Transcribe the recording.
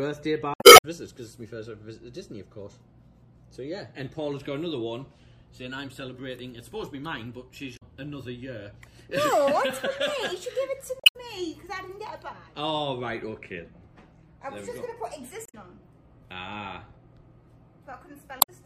birthday badge visit because it's my first ever visit to Disney, of course. So yeah, and Paula's got another one saying I'm celebrating. It's supposed to be mine, but she's on another year. No, it's for me. She gave it to me because I didn't get a badge. Oh right, okay. I was just going to put existing on. Ah. But I couldn't spell existing.